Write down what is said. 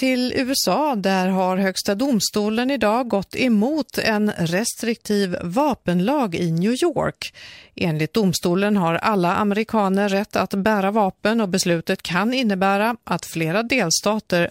till USA. Där har Högsta domstolen idag gått emot en restriktiv vapenlag i New York. Enligt domstolen har alla amerikaner rätt att bära vapen och beslutet kan innebära att flera delstater